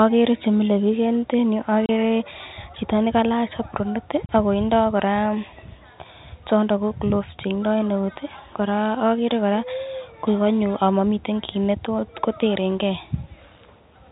cheagere komilebik eng yutenyu ko ilache chito apronit akoindo koraa chondo ko gloves akagere koraa kokanyo komamiten kit neterenge.